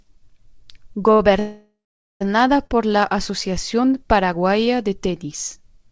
Gobernada por la Asociación Paraguaya de Tenis.